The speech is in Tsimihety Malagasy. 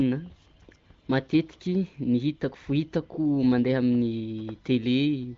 matetiky ny hitako foita mandeha amin'ny tele